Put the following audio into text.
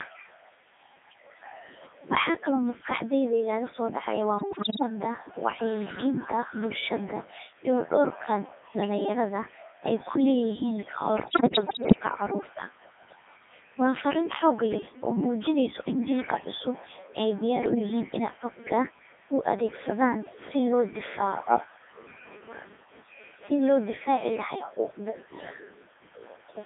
ilaaliyo muhimada wacyi galinta bulshada waa fariin xoog ah oo mujineyso in jiilka aay adeegsan rabaa codkooda si loo difaaco xaqiiqda.